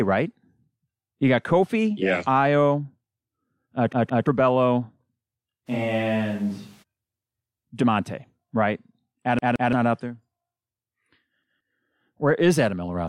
right? You got Kofi, yeah. Ayo, uh, Trent Curbelo, and Da'Monte, right? Adam Miller is not out there. Where is Adam Miller out